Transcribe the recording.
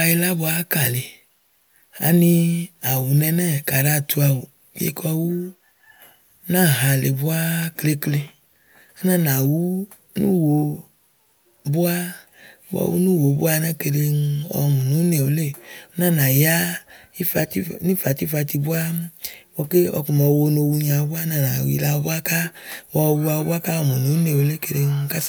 yila ábua ákà lèe. ani àwù nɛnɛ́ɛ̀ kàɖi à tu àwù, ùú je kɔ wú náàha lèe búá klekle, úni à nà wú núùwo búá, ígbɔ ɔwɔ wu núùwo búá wulé keɖeŋ ɔwɔ mù ni wèé ne wuléè, úni à nà yá níìfati, níìfati ìfati búá ígbɔké ɔku màa ɔwɔ wunyo wunyo awu búá úni à nà yila awu búá ká ígbɔ ɔwɔ yila awu búá ká ɔwɔ mù ní ùú ne wulé keɖeŋ kása